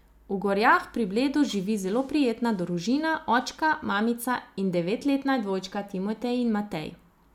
V Gorjah pri Bledu živi zelo prijetna družina, očka, mamica in devetletna dvojčka, Timotej in Matej.